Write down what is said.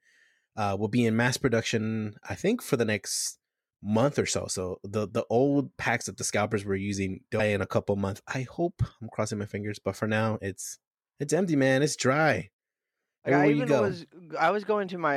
uh, will be in mass production, I think, for the next month or so. So the the old packs that the scalpers were using, there'll in a couple months. I hope I'm crossing my fingers, but for now it's it's empty, man. It's dry. I even was I was going to